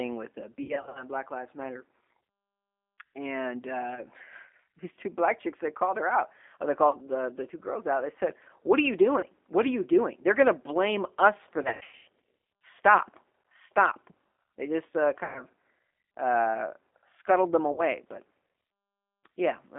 with a BLM, Black Lives Matter, and uh, these two black chicks they called her out. Or they called the the two girls out. They said, "What are you doing? What are you doing? They're gonna blame us for that shit. Stop, stop." They just uh, kind uh, scuttled them away. But yeah,